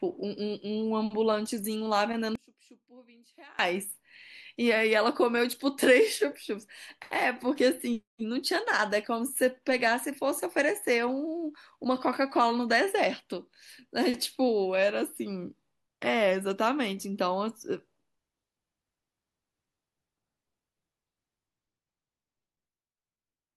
um, um, um ambulantezinho lá vendendo chup-chup por 20 reais. E aí ela comeu, tipo, três chup-chups. É, porque assim, não tinha nada, é como se você pegasse e fosse oferecer um, uma Coca-Cola no deserto. né? tipo, era assim. É, exatamente. Então,